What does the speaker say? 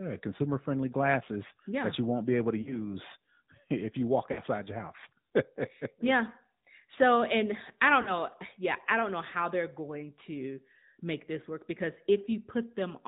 yeah. yeah consumer friendly glasses yeah. that you won't be able to use if you walk outside your house. yeah. So, and I don't know. Yeah, I don't know how they're going to make this work because if you put them